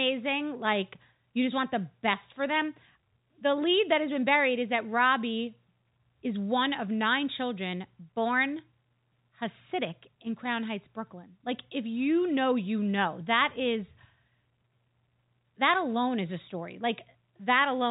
amazing. Like you just want the best for them. The lead that has been buried is that Robby is one of nine children born Hasidic in Crown Heights, Brooklyn. Like if you know, you know. That is that alone is a story. Like that alone